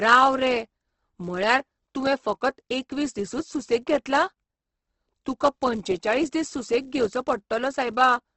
राव रे! म्हळ्यार तुवें फकत एकवीस दिसूच सुसेग घेतला? तुका पंचेचाळीस दिस सुसेग घेवचो पडटलो, सायबा.